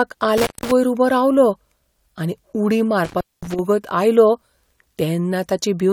Alex वयर उबो रावलो, आनी उडी मारपाचो वगत आयलो तेन्ना ताची